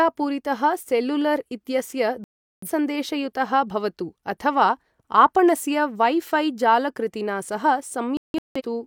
ऊर्जापूरितः cellular इत्यस्य दृढसन्देशयुतः भवतु अथवा आपणस्य वै ऴै जालकृतिना सह संयोजयतु